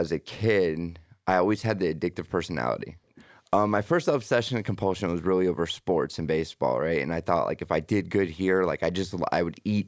as a kid, I always had the addictive personality. Um, my first obsession and compulsion was really over sports and baseball, right? And I thought like if I did good here, like I just I would eat,